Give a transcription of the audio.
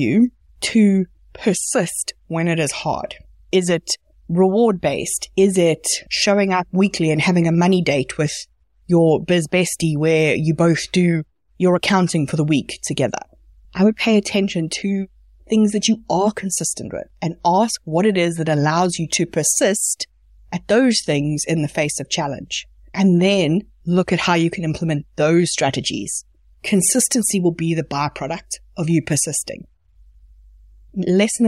you to persist when it is hard. Is it reward based? Is it showing up weekly and having a money date with your biz bestie where you both do your accounting for the week together. I would pay attention to things that you are consistent with and ask what it is that allows you to persist at those things in the face of challenge. And then look at how you can implement those strategies. Consistency will be the byproduct of you persisting. Lesson